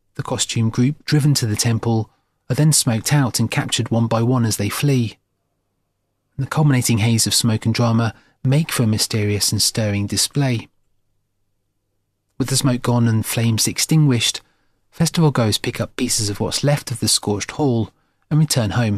The costume group driven to the temple are then smoked out and captured one by one as they flee. The culminating haze of smoke and drama make for a mysterious and stirring display. With the smoke gone and flames extinguished, festival goers pick up pieces of what's left of the scorched hall and return home,